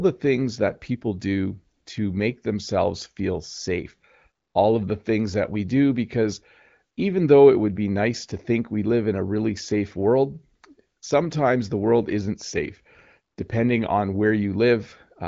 the things that people do to make themselves feel safe, all of the things that we do, because even though it would be nice to think we live in a really safe world, sometimes the world isn't safe. Depending on where you live,